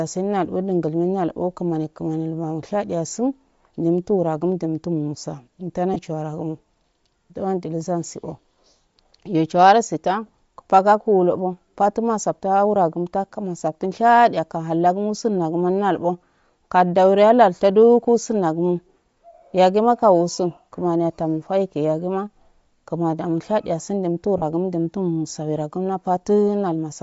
nalbo dinglume nalbo kumani kumani yalbamu shadiyasum noyumta waragun niyumtum musa intana chuwara gum towandi lusau sio yeehuwaro sita kupagako wulo bo patima safta wuragum takum saftin shade akahallagumo sunnagi mannalbo kadaureya lal dokosunwa nagumo yagima kawu sun kumayatumo fake yagima kumani yada mo shadiyasum nam turagum numtum sawera gumna patu nal masaftin